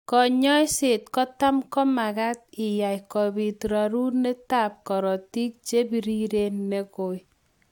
Konyoiset kotam komamakat iya kobit rorunetab korotik chebiriren neng'oi.